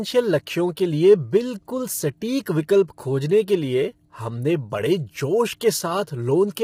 लक्ष्यों के लिए बिल्कुल सटीक विकल्प खोजने के लिए हम ने बड़े जोश के साथ लोन के